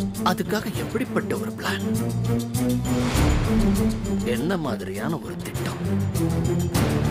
அதுக்காக எப்படிப்பட்ட ஒரு பிளான் என்ன மாதிரியான ஒரு திட்டம்